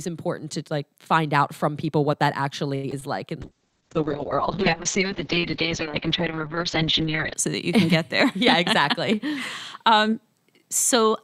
important to like find out from people what that actually is like and the real world. Yeah, see what the day to days are like and try to reverse engineer it so that you can get there. yeah, exactly. um, so,